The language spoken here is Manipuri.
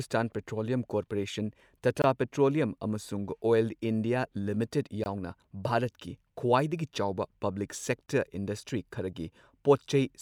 Hindustan petroleum corporation, Tata petroleum ꯑꯃꯁꯨꯡ ꯑꯣꯏꯜ ꯏꯟꯗꯤꯌꯥ ꯂꯤꯃꯤꯇꯦꯗ ꯌꯥꯎꯅ ꯚꯥꯔꯠꯀꯤ ꯈ꯭ꯋꯥꯏꯗꯒꯤ ꯆꯥꯎꯕ ꯄꯕ꯭ꯂꯤꯛ ꯁꯦꯛꯇꯔ ꯏꯟꯗꯁꯇ꯭ꯔꯤ ꯈꯔꯒꯤ ꯄꯣꯠ ꯆꯩ